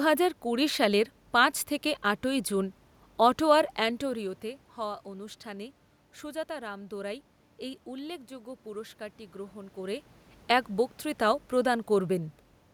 দুহাজার কুড়ি সালের পাঁচ থেকে আটই জুন অটোয়ার অন্টোরিয়োতে হওয়া অনুষ্ঠানে সুজাতা রামদোরাই এই উল্লেখযোগ্য পুরস্কারটি গ্ৰহণ করে এক বক্তৃতাও প্ৰদান করবেন।